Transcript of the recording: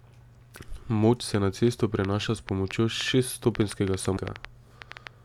Moč se na cesto prenaša s pomočjo šeststopenjskega menjalnika.